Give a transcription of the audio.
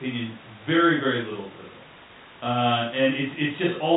opinion, very very little to the film, uh, and it's it's just all